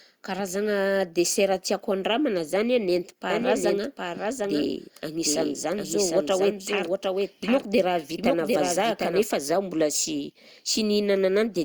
Karazagna desera tiako andramana zany a nentim-paharazagna dia anisan'izany zao ohatra hoe tarte, io manko dia raha vitana vazaha, kanefa zaho mbola sy sy nihinanana anany dia